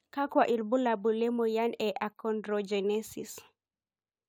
Kakwa ibulabul le moyian e Achondrogenesis?